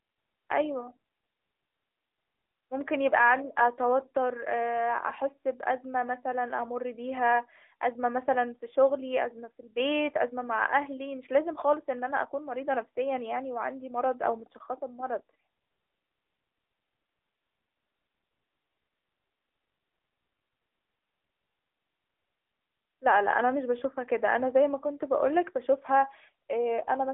ايوه ممكن يبقى عن آه، توتر آه، احس بازمه مثلا امر بيها ازمه مثلا في شغلي ازمه في البيت ازمه مع اهلي مش لازم خالص ان انا اكون مريضه نفسيا يعني وعندي مرض او متشخصه بمرض لا لا انا مش بشوفها كده انا زي ما كنت بقولك بشوفها آه، انا